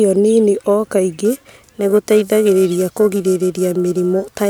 nini no kaingĩ nĩ gũteithagia kũgirĩrĩria mĩrimũ ta